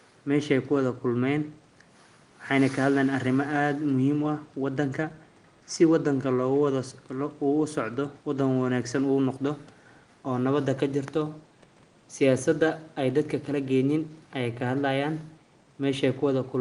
,mesheey kuwada kulmeen waxeyna kahadlayeen arimo aad muhim u ah wadanka si wadanka uu uwada socdo oo nawada kajirto ,siyaasada ay dadka akala geynin ay ka hadlayaan ,mesheey ku wada